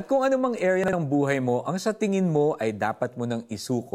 kung anumang area ng buhay mo ang sa tingin mo ay dapat mo nang isuko